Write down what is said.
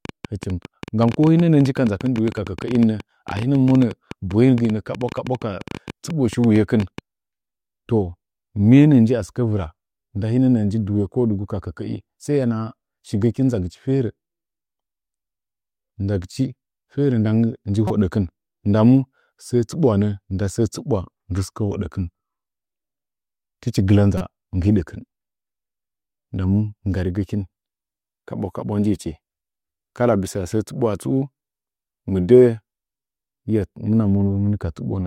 Nggam ko hɨnə nə’ə nji ka nʒakin duye ka kəkəinnə boyen nggɨnə kaɓwa kaɓwa ka tsɨɓo shiwuyekin to miye nja asɨkə vira nda hɨnnəə nji duye ka kəkəin shigəkin nʒagirchi ferə, nʒagɨchi fere nda naggɨ nji hodəkin, nda mu, səə tsuɓwanə ndasəə tsɨɓwa ndɨ dɨkə modəkin tichi gɨlə ndaa sətsɨɓwa ndɨhodəkin ndamu nggarigəkin kaɓwa kaɓwa njiichi kala bisa səə tsaɓwa tsu mɨ dəə himwa monu